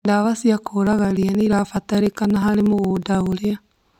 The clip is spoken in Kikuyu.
Ndawa cia kũraga ria nĩirabatarĩkana harĩ mũgũnda ũrĩa